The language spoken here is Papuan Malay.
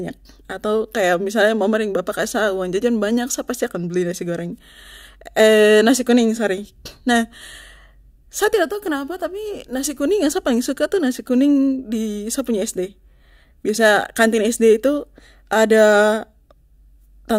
banyak atau kaya misalnya mama deng bapa kasih sa uang jajan banyak sa pasti akan nasi goreng nasi kuning sorry nah sa tidak tau kenapa tapi nasi kuning yang paling sa suka itu nasi kuning di sa punya SD bisa kantin SD itu ada tanta